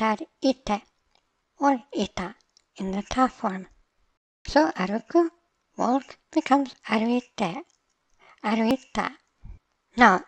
add ite or ita in the ta form. So Aruku walk becomes Aruite. Aruita. Now,